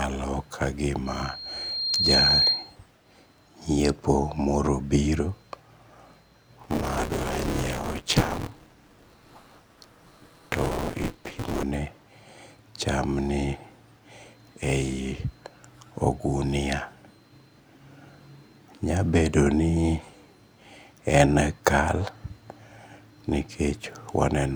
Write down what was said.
chalo ka gima janyiepo moro obiro madanyiewo cham to ipimone cham nie e yi ogunia , nya bedo ni en kal nikech waneno